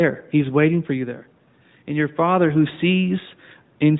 there, He's waiting for you there. And your Father who sees in